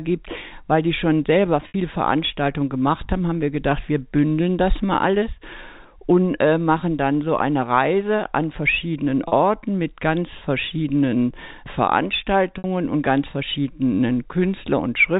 gibt, weil die schon selber viel Veranstaltung gemacht haben, haben wir gedacht, wir bündeln das mal alles und äh, machen dann so eine Reise an verschiedenen Orten mit ganz verschiedenen Veranstaltungen und ganz verschiedenen Künstlern und